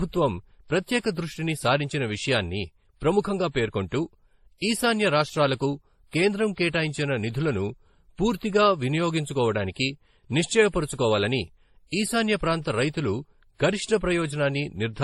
ప్రభుత్వం ప్రత్యేక దృష్టిని సారించిన విషయాన్ని ప్రముఖంగా పేర్కొంటూ ఈశాన్య రాష్ట్రాలకు కేంద్రం కేటాయించిన నిధులను పూర్తిగా వినియోగించుకోవడానికి నిశ్చయపరచుకోవాలని , ఈశాన్య ప్రాంత రైతులు గరిష్ట ప్రయోజనాన్నినిర్ధారించడానికి